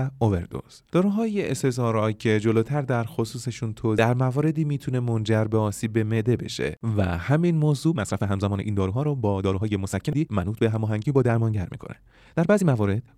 اووردوز داروهای SSRI که جلوتر در خصوصشون توضیح در مواردی میتونه منجر به آسیب به معده بشه و همین موضوع مصرف همزمان این داروها رو با داروهای مسکن منوط به هماهنگی با درمانگر میکنه در بعضی موارد